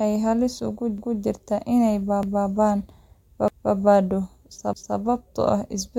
halis ugu jirtaa inay baaba�do sababtoo ah